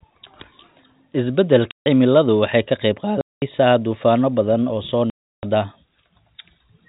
Isbeddelka cimiladu waxay ka qayb qaadanaysaa duufaanno badan oo soo noqnoqda.